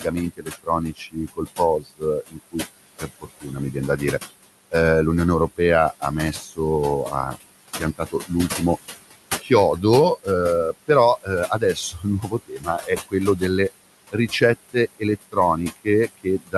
pagamenti elettronici col POS in cui per fortuna mi viene da dire eh, l'Unione Europea ha messo ha piantato l'ultimo chiodo, eh, però eh, adesso il nuovo tema è quello delle ricette elettroniche che da